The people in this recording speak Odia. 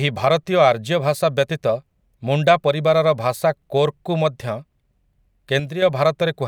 ଏହି ଭାରତୀୟ ଆର୍ଯ୍ୟ ଭାଷା ବ୍ୟତୀତ ମୁଣ୍ଡା ପରିବାରର ଭାଷା କୋର୍କୁ ମଧ୍ୟ କେନ୍ଦ୍ରୀୟ ଭାରତରେ